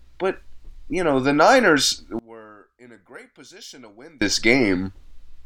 But you know the Niners were in a great position to win this game.